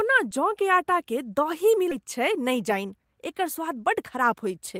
कोना जौ के आटा के दही मिला खाइत छैक नहि जानि? एकर स्वाद बड्ड ख़राब होइत छैक।